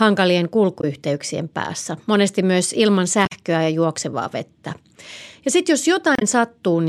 hankalien kulkuyhteyksien päässä, monesti myös ilman sähköä ja juoksevaa vettä. Ja sitten jos jotain sattuu,